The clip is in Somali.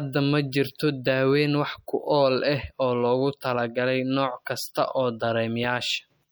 Hadda ma jirto daaweyn wax ku ool ah oo loogu talagalay nooc kasta oo dareemayaasha dareemayaasha dareemayaasha.